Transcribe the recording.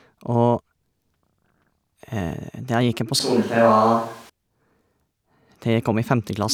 Og der gikk jeg på skole til jeg var til jeg kom i femteklasse.